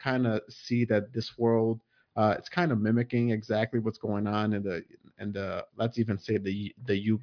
kind of see that this world uh, it's kind of mimicking exactly what's going on in the and the let's even say the the